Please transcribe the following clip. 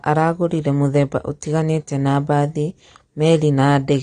aragũrire muthemba ũtiganĩte na mbathi, meri na ndege